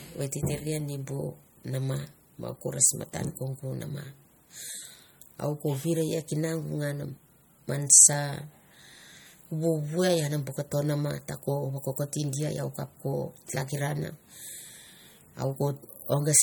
Ve ta derie ni bu nama bu mama, mou ko resmatan kongu nama. A u ko verie e kinagu ngana man sa wewe inabu poko nama e ie ta ko vakokokotie de a iau kap ko talakinan a u ko onge